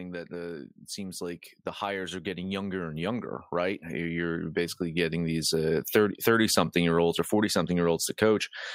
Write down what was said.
that the it seems like the hires are getting younger and younger, right? You're basically getting these uh, 30 something year olds or 40 something year olds to coach.